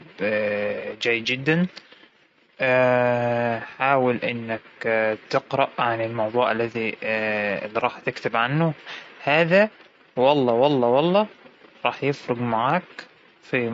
للكتابة وهكذا، لكن أنه ما فى